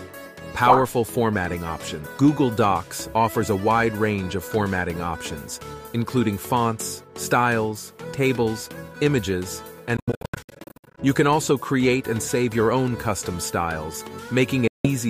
Powerful formatting option. Google Docs offers a wide range of formatting options, including fonts, styles, tables, images, and more. You can also create and save your own custom styles, making easy